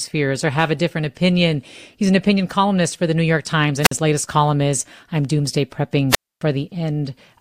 fears or have a different opinion? He's an opinion columnist for the New York Times and his latest column is I'm doomsday prepping for the end